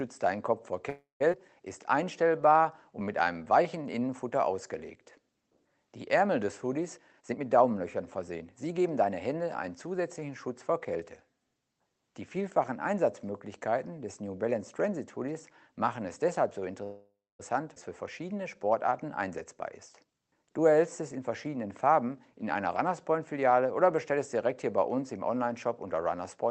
schützt deinen Kopf vor Kälte, ist einstellbar und mit einem weichen Innenfutter ausgelegt. Die Ärmel des Hoodies sind mit Daumenlöchern versehen. Sie geben deine Hände einen zusätzlichen Schutz vor Kälte. Die vielfachen Einsatzmöglichkeiten des New Balance Transit Hoodies machen es deshalb so interessant, es für verschiedene Sportarten einsetzbar ist. Du erhältst es in verschiedenen Farben in einer Runners Point Filiale oder bestellst direkt hier bei uns im Onlineshop unter runnerspoint.com.